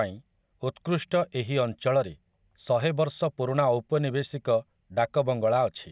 ପାଇଁ ଉତ୍କୃଷ୍ଟ ଏହି ଅଞ୍ଚଳରେ ଶହେ ବର୍ଷ ପୁରୁଣା ଔପନିବେଶିକ ଡାକ ବଙ୍ଗଳା ଅଛି ।